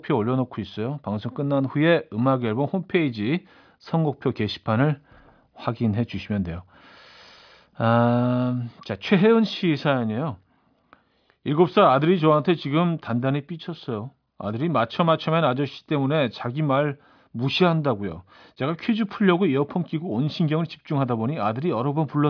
올려놓고 있어요. 방송 끝난 후에 음악 앨범 홈페이지 선곡표 게시판을 확인해 주시면 돼요. 아, 자 최혜은 씨 사연이에요. 7살 아들이 저한테 지금 단단히 삐쳤어요. 아들이 맞춰 맞춰면 아저씨 때문에 자기 말 무시한다고요. 제가 퀴즈 풀려고 이어폰 끼고 온 신경을 집중하다 보니 아들이 여러 번